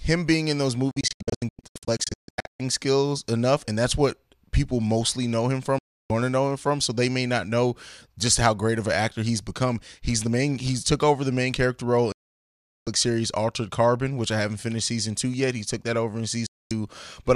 him being in those movies he doesn't get to flex his acting skills enough and that's what people mostly know him from going to know him from, so they may not know just how great of an actor he's become. He's the main. He took over the main character role Netflix series Altered Carbon, which I haven't finished season two yet. He took that over in season two, but